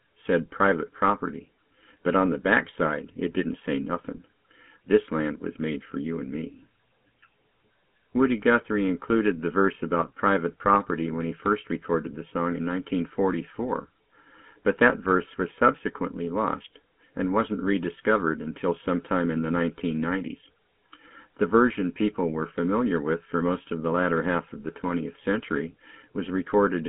said private property, but on the back side it didn't say nothing. This land was made for you and me. Woody Guthrie included the verse about private property when he first recorded the song in 1944, but that verse was subsequently lost and wasn't rediscovered until sometime in the 1990s. The version people were familiar with for most of the latter half of the 20th century was recorded